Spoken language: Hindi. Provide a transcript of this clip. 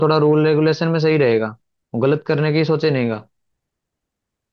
थोड़ा रूल रेगुलेशन में सही रहेगा वो गलत करने की सोचे नहींगा